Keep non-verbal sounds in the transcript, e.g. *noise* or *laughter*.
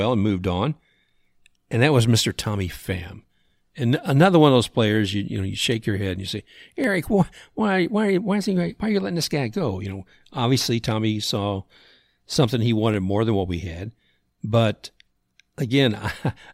and moved on. And that was Mr. Tommy Pham. And another one of those players, you you know, you shake your head and you say, Eric, why why why why is he why are you letting this guy go? You know, obviously Tommy saw something he wanted more than what we had, but again, I, *laughs*